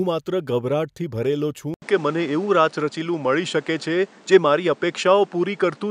માત્ર ગભરાટથી ભરેલો છું કે મને એવું રાચરચીલું મળી શકે છે, જે મારી અપેક્ષાઓ પૂરી કરતું